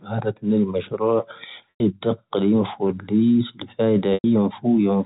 oⵀⴰⵔⴰⵜⵉⵍ ⵎⴰcⵀⵔⴰ. ⵉⴷⴷⴰⴽⴽⴰⵍⵉ, ⵢoⵏⴼⴰⵡⴷ ⵍⵉⵙⵉ. ⵍⵉⴼ'ⴰⵉⴷⴰ ⵀⵉⵢoⵏⴼⴰⵡ ⵢoⵏⴼⴰⵡⴰⴷ